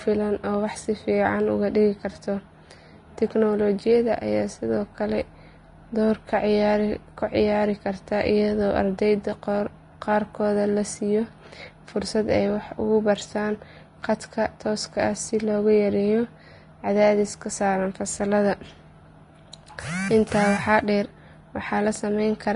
filan oo wax si fiican u dhigi kara. Tignoolajiyada ayaa sidoo kale door ka ciyaari karta iyadoo ardayda qaarkood la siiyo fursad ay wax uga bartaan khadka tooska ah si loogu yareeyo cadaadiska saaran fasalka. Intaa waxaa dheer waxaa la samayn